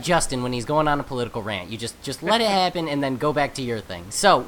Justin when he's going on a political rant. You just just let it happen and then go back to your thing. So